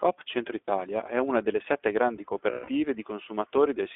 Coop Centro Italia è una delle sette grandi cooperative di consumatori del